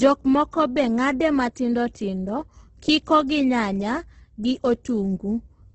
Jok moko bende ng'ade matindo tindo.,kiko gi nyanya gi otungu